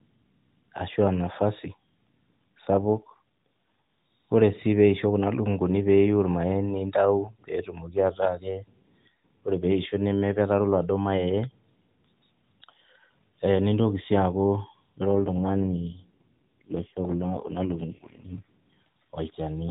arashu nafasi sapuk , ore sii peisho kuna lukunguni pee eiu irmayai nintayu enoshi kata ake , ore peisho nemepetero ee nintoki sii aaku ira oltungani loisho kuna lukunguni olchani.